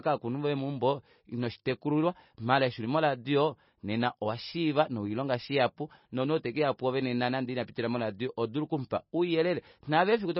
kovakulunhu voye meumbo ino shitekulililwa maala eshi uli mo radio nena owashiiva nowelihonga shihapu nomunhu oo tekeya pwoove nena nande ina pitila moradio ohodulu kumupa ouyelele naaveyo efiku